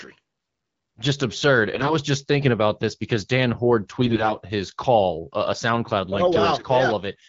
Just absurd. And I was just thinking about this because Dan Hoard tweeted out his call, a SoundCloud link oh, to wow. his call yeah. of it,